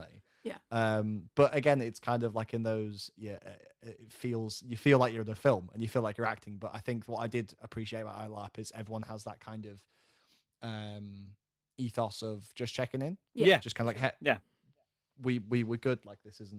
funny. Yeah. Um, but again, it's kind of like in those, yeah, uh, it feels, you feel like you're in a film and you feel like you're acting. But I think what I did appreciate about Eye LARP is everyone has that kind of um, ethos of just checking in. Yeah. yeah. Just kind of like, hey, yeah. We, we were good. Like, this isn't